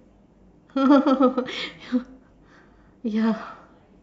ya ya